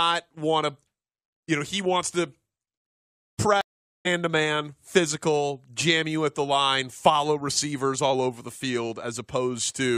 want to, you know, he wants to press man to man, physical, jam you at the line, follow receivers all over the field, as opposed